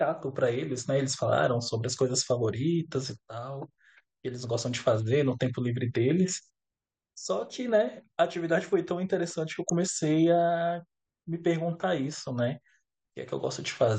chato para eles, né? Eles falaram sobre as coisas favoritas e tal, que eles gostam de fazer no tempo livre deles. Só que, né, a atividade foi tão interessante que eu comecei a me perguntar isso, né? O que é que eu gosto de